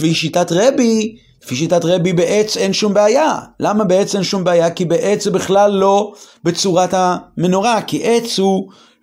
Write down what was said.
שיטת רבי, לפי שיטת רבי בעץ אין שום בעיה. למה בעץ אין שום בעיה? כי בעץ זה בכלל לא בצורת המנורה, כי עץ הוא